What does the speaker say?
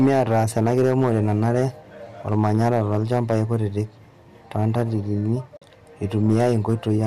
aataas ena kiremore nanare olmanyara toolchamabi kutitik, toontainini eitumiyai nkoitoi